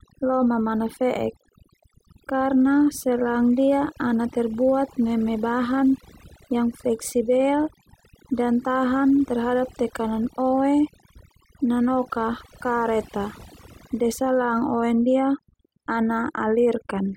lo mamana fe'ek, karna selang ndia ana terbuat neme bahan yang fleksibel dan tahan terhadap tekanan oe nanoka karet a de selang oe ndia ana alirkan.